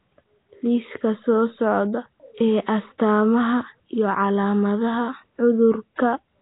liiska soo socda ee astamaha iyo calaamadaha cudurka